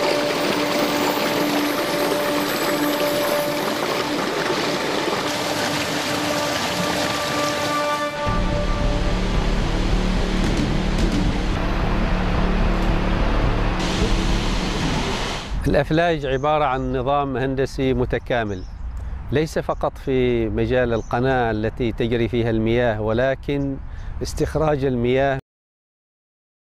الأفلاج عبارة عن نظام هندسي متكامل ليس فقط في مجال القناة التي تجري فيها المياه ولكن استخراج المياه